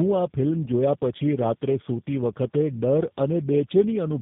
આ ફિલ્મ જોયા પછી રાત્રે સૂતી વખતે ડર અને બેચેની